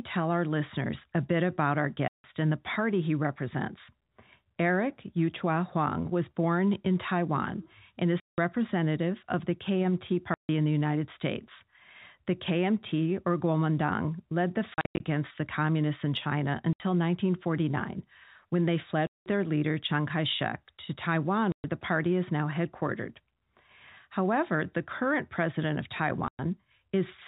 tell our listeners a bit about our guest and the party he represents. Eric Yuchua Huang was born in Taiwan and is representative of the KMT Party in the United States. The KMT, or Kuomintang, led the fight against the communists in China until 1949, when they fled their leader Chiang Kai shek to Taiwan, the party is now headquartered. However, the current president of Taiwan is